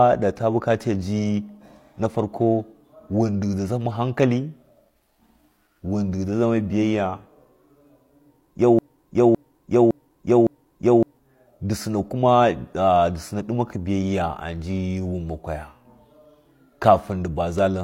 da bukace nafarka ji na farko wun digna zaza mahakili wun ndighazaza ma biyayya yauwa ndi sina ɗimakɨ biyagya aji wun makaye kafin ndi baza tlin